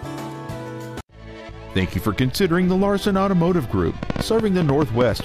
Thank you for considering the Larson Automotive Group, serving the Northwest